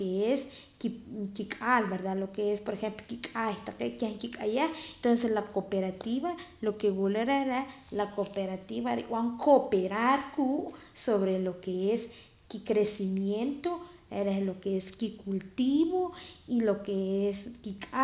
que es kik'al verda lo que es por ejemplo kik'ay taqee' keh nkik'ayah la cooperativa lo que wula reh reh rib'an cooperar ruu' sobre lo que es kicrecimiento que es kicultivo y lo que es kik'ay